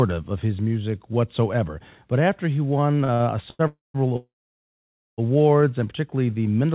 of his music whatsoever. But after he won uh, several awards, and particularly the Mendelssohn